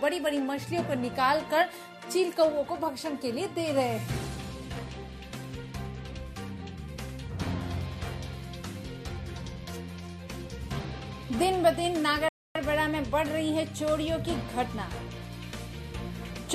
बड़ी बड़ी मछलियों को निकाल कर चील कौओं को भक्षण के लिए दे रहे हैं दिन ब दिन नागरबेड़ा में बढ़ रही है चोरियों की घटना